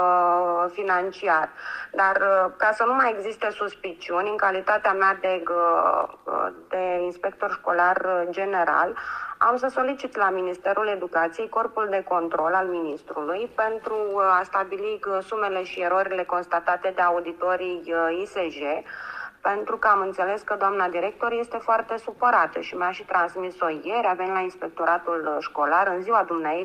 uh, financiar. Dar uh, ca să nu mai existe suspiciuni, în calitatea mea de, uh, de inspector școlar general, am să solicit la Ministerul Educației corpul de control al ministrului pentru a stabili sumele și erorile constatate de auditorii ISJ pentru că am înțeles că doamna director este foarte supărată și mi-a și transmis-o ieri, venit la inspectoratul școlar, în ziua dumneai